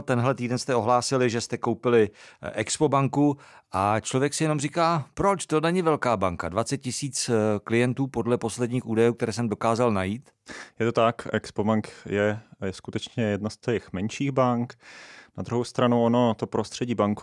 tenhle týden jste ohlásili, že jste koupili eh, Expo banku a člověk si jenom říká, proč to není velká banka? 20 tisíc klientů podle posledních údajů, které jsem dokázal najít? Je to tak, Expo Bank je, je skutečně jedna z těch menších bank. Na druhou stranu ono, to prostředí